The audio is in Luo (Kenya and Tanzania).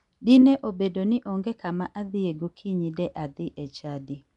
Dine obedo ni onge kama adhiye gokinyi de adhi e chadi.